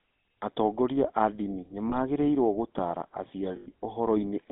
Atongoria a ndini nĩmagĩrĩirwo gũtara aciari ũhoro-inĩ